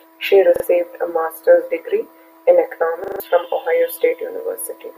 She received a master's degree in economics from Ohio State University.